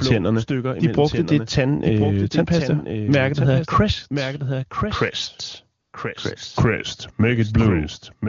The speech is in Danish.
blå stykker imellem tænderne, de brugte det tand, øh, tandpasta-mærke, der hedder Crest. Crest. Crest. Crest. Make it blue.